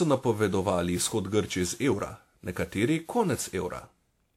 so napovedovali izhod Grčije iz evra, nekateri konec evra.